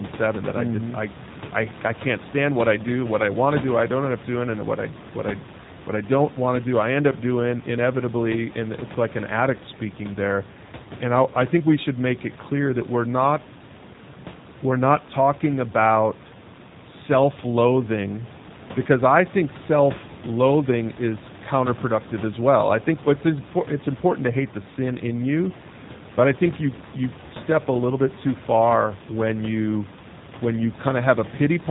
seven that mm-hmm. I just I, I I can't stand what I do, what I want to do, I don't end up doing, and what I what I what I don't want to do, I end up doing inevitably. And it's like an addict speaking there. And I, I think we should make it clear that we're not we're not talking about self loathing because I think self loathing is counterproductive as well. I think what's impor- it's important to hate the sin in you, but I think you you step a little bit too far when you when you kind of have a pity